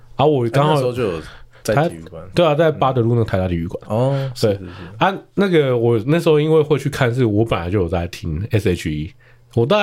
啊，我刚好就有在体育馆。对啊，在八德路那台大体育馆。哦，对啊，那个我那时候因为会去看，是我本来就有在听 SHE，我大